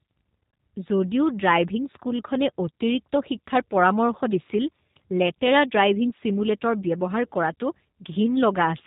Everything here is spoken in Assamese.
যদিও ড্ৰাইভিং স্কুলখনে অতিৰিক্ত শিক্ষাৰ পৰামৰ্শ দিছিল, লেতেৰা ড্ৰাইভিং ছিমুলেটৰ ব্যৱহাৰ কৰাটো ঘিণ লগা